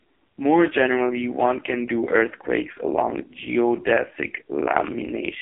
More generally one can do earthquakes along geodesic laminations.